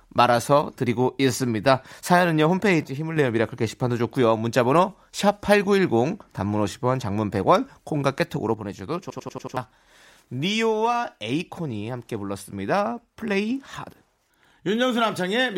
말아서 드리고 있습니다. 사연은요 홈페이지 힘을 내요 미라클 게시판도 좋고요. 문자번호 샵 #8910 단문 50원, 장문 100원, 콩과 깨톡으로 보내주셔도 좋습니다. 니오와 에이콘이 함께 불렀습니다. 플레이 하드. 윤정수 남창의